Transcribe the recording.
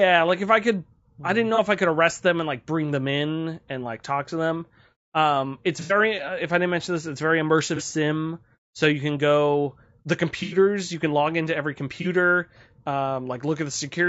Yeah, like if I could, mm-hmm. I didn't mm. know if I could arrest them and like bring them in and like talk to them. Um, it's very. Uh, if I didn't mention this, it's very immersive sim. So you can go the computers. You can log into every computer. Um, like look at the security